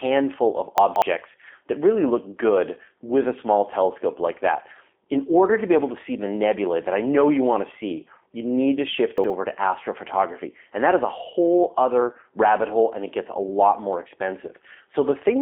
handful of objects that really look good with a small telescope like that. In order to be able to see the nebulae that I know you want to see, you need to shift over to astrophotography. And that is a whole other rabbit hole and it gets a lot more expensive. So the thing